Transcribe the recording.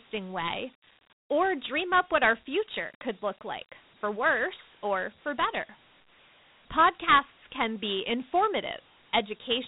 way, or dream up what our future could look like, for worse or for better. Podcasts can be informative educational,